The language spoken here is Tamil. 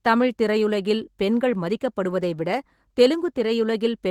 தமிழ் திரையுலகில் பெண்கள் மதிக்கப்படுவதை விட தெலுங்கு திரையுலகில்